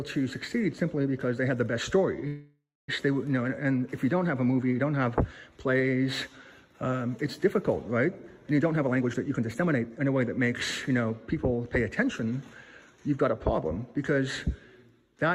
to succeed simply because they had the best stories. They, you know, and, if you don't have a movie, you don't have plays, um, it's difficult, right? and you don't have a language that you can disseminate in a way that makes, you know, people pay attention, you've got a problem because that,